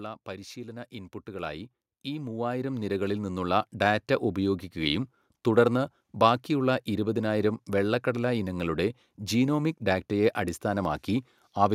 പരിശീലന ഇൻപുട്ടുകളായി ഈ മൂവായിരം നിരകളിൽ നിന്നുള്ള ഡാറ്റ ഉപയോഗിക്കുകയും തുടർന്ന് ബാക്കിയുള്ള ഇരുപതിനായിരം വെള്ളക്കടല ഇനങ്ങളുടെ ജീനോമിക് ഡാറ്റയെ അടിസ്ഥാനമാക്കി